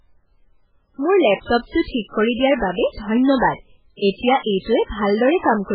মোৰ লেপটপটো ঠিক কৰি দিয়াৰ বাবে ধন্যবাদ। এতিয়া এইটোৱে ভালদৰে কাম